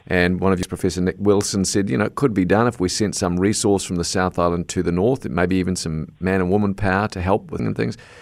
and one of your Professor Nick Wilson, said, you know, it could be done if we sent some resource from the South Island to the North, maybe even some man and woman power to help with and things.